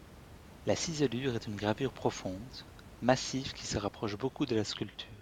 La ciselure est une gravure profonde, massive qui se rapproche beaucoup de la sculpture.